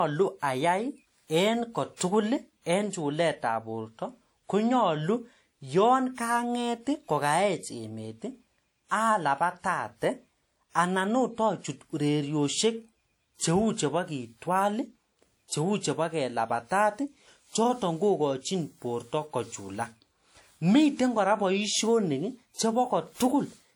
ayai en kotugul en chuletab borto konyolu yon kanget ii kokaech emet ii alabatate anan ot ochut urerioshek cheu chebo kitwal ii, cheu chebo kelabatat ii choton kokochin borto kochulak miten koraa boisionik chebo kotugul